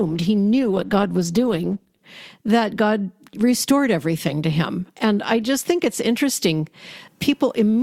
he knew what God was doing that God restored everything to him. And I just think it's interesting. People